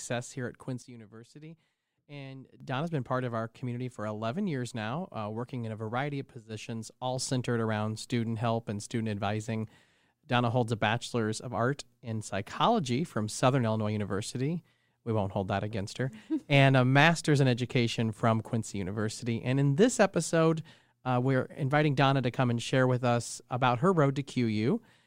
Success here at Quincy University. And Donna's been part of our community for 11 years now, uh, working in a variety of positions, all centered around student help and student advising. Donna holds a bachelor's of art in psychology from Southern Illinois University. We won't hold that against her, and a master's in education from Quincy University. And in this episode, uh, we're inviting Donna to come and share with us about her road to QU